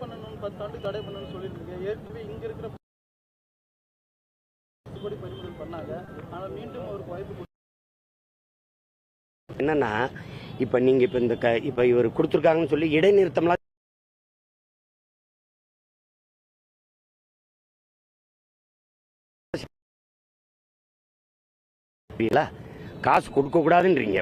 பண்ணணும்னு பத்தாண்டு தடை பண்ணணும்னு சொல்லியிருக்கீங்க ஏற்கனவே இங்க இருக்கிற படி பறிமுதல் பண்ணாங்க ஆனால் மீண்டும் அவருக்கு வாய்ப்பு என்னன்னா இப்ப நீங்க இப்ப இந்த க இப்போ இவர் கொடுத்துருக்காங்கன்னு சொல்லி இடைநிறுத்தம்லாம் இருப்பீங்களா காசு கொடுக்கக்கூடாதுன்றீங்க